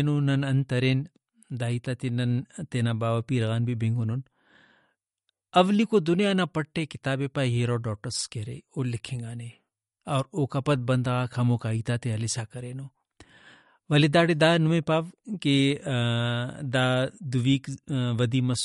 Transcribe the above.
اینو نن انت ارین دا ہیتاتے نن تینا باوہ پیرہ غان بھی بنگنن اولیکو دنیا نا پٹے کتابے پا ہیروڈوٹس کہ ارے او لکھنگانے اور اوکا پد بندغاک ہموکا ہیتاتےہلسا کرینو ولے داڑے دا نمے پاو کہ دا دویک ودی